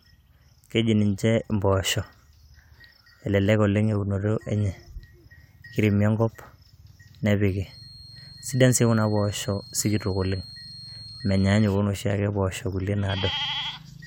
keji ninche impoosho. Kelelek oleng' eunoto enye. Kiremi enkop, nepiki. Sidan si kuna poosho sikitok oleng'. Menyaanyuk onoshiake poosho kulie nado.